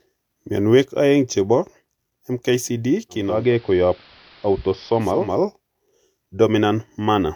Mionwek oeng che chepo MKCD kinomdoge koyop autosomal dominant manner.